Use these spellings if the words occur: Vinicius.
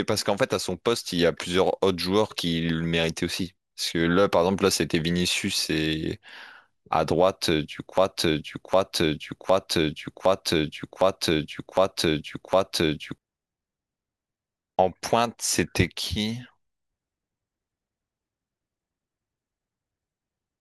Parce qu'en fait, à son poste, il y a plusieurs autres joueurs qui le méritaient aussi. Parce que là, par exemple, là, c'était Vinicius et à droite, euh, du coup, En pointe, c'était qui?